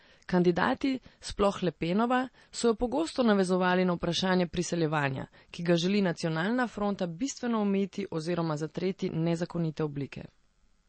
Kandidati, sploh Le Penova, so jo pogosto navezovali na vprašanje priseljevanja, ki ga želi Nacionalna fronta bistveno omejiti oziroma zatreti nezakonite oblike.